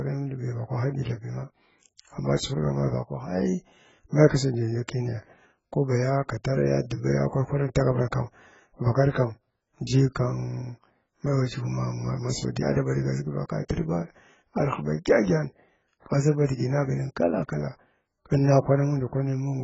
najund ba kwahini bathing amma chuhurga mavakwah ae may kisa njajir kiniya ko ba yz katzraya dabyaa ko kwar kwarin tagavin kam vakar kam juy kin maiy wa jugu ma ma sandiyyi aɗba diga zig vakatr ba arha ba gyəgyən vaʒa badigi anag ning kala kala inna kwanamung digi mungoo